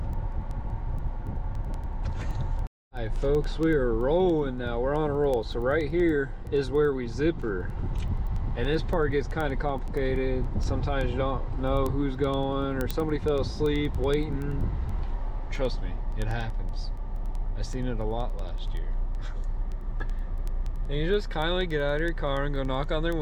Hi folks, we are rolling now. We're on a roll. So right here is where we zipper. And this part gets kind of complicated. Sometimes you don't know who's going or somebody fell asleep waiting. Trust me, it happens. I seen it a lot last year. and you just kindly get out of your car and go knock on their